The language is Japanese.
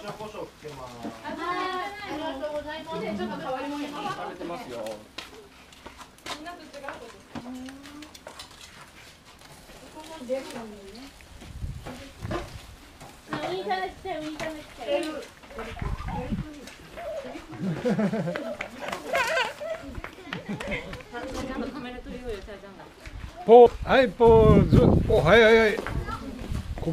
ハハハ。ポはいポーズおはいはいはいこ